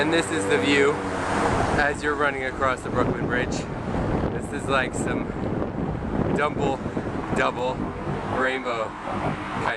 And this is the view as you're running across the Brooklyn Bridge. This is like some double, double rainbow kind